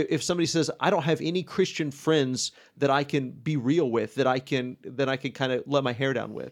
if somebody says i don't have any christian friends that i can be real with that i can that i can kind of let my hair down with